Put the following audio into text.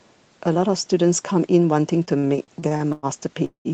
a lot of students come in wanting to make their masterpiece